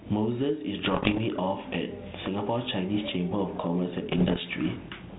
Moses IS dropping Me off At Singapore Chinese Chamber of Commerce and Industry